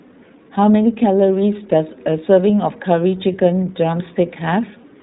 how many calories does a serving of Curry Chicken Drumstick have